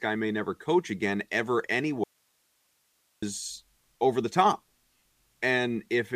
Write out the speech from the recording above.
guy may never coach again, ever, anywhere is over the top. And if